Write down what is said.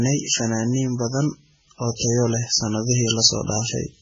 fanaaniin badan oo tayo leh sanadihii la soo dhaafay.